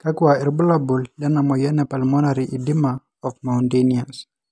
kakua irbulabol lena moyian e Pulmonary edema of mountaineers?